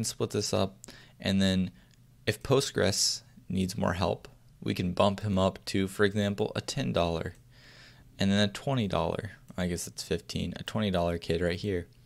split this up and then if postgres needs more help we can bump him up to for example a $10 and then a $20 I guess it's 15, a $20 kid right here.